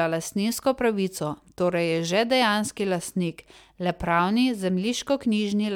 lastninsko pravico, torej je že dejanski lastnik, le pravni, zemljiškoknjižni